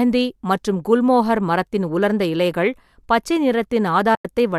மெஹந்தி மற்றும் குல்மோகூர் மரத்தின் உலர்ந்த இலைகள் பச்சை நிறத்தின் ஆதாரத்தை